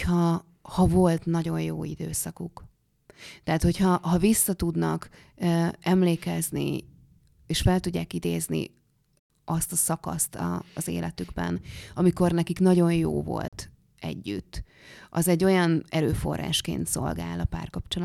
hogyha ha volt nagyon jó időszakuk. Tehát, hogyha ha vissza tudnak emlékezni, és fel tudják idézni azt a szakaszt a, az életükben, amikor nekik nagyon jó volt, együtt, az egy olyan erőforrásként szolgál a párkapcsolatokban,